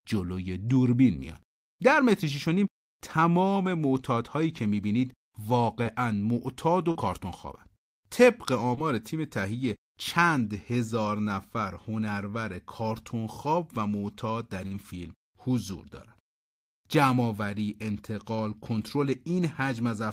جلوی دوربین میان در متریشیشونیم تمام معتادهایی که میبینید واقعا معتاد و کارتون خوابن طبق آمار تیم تهیه چند هزار نفر هنرور کارتون خواب و معتاد در این فیلم حضور دارند جمعآوری انتقال کنترل این حجم از